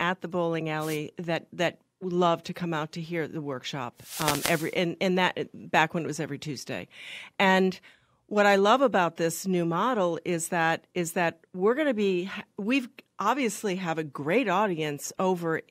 at the bowling alley that that loved to come out to hear the workshop um, every and, and that back when it was every Tuesday. And what I love about this new model is that is that we're going to be we've obviously have a great audience over